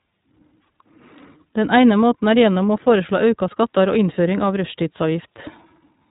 Den eine måten er gjennom å foreslå auka skattar og innføring av rushtidsavgift.